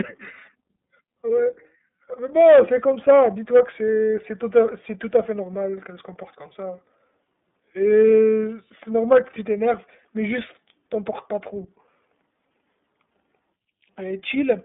Ouais. Mais bon, c'est comme ça. Dis-toi que c'est, c'est tout à, c'est tout à fait normal qu'elle se comporte comme ça. Et c'est normal que tu t'énerves, mais juste t'en portes pas trop. Et chill un